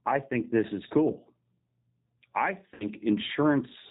I think this is cool. I think insurance